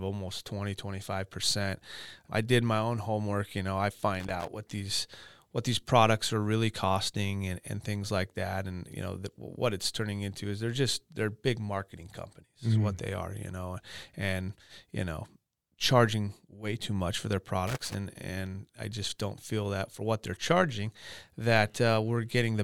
almost 20, 25%. I did my own homework. You know, I find out what these what these products are really costing and, and things like that and you know the, what it's turning into is they're just they're big marketing companies is mm-hmm. what they are you know and you know charging way too much for their products and and I just don't feel that for what they're charging that uh, we're getting the